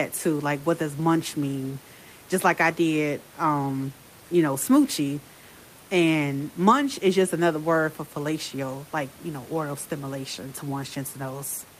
too. Like, what does munch mean? Just like I did, um, you know, smoochie. And munch is just another word for fellatio, like, you know, oral stimulation to one's genitals. nose.